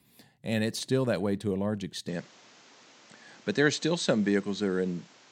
and it's still that way to a large extent. But there are still some vehicles that are in